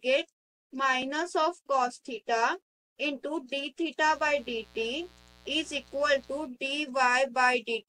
get minus of cos theta into d theta by dt is equal to dy by dt.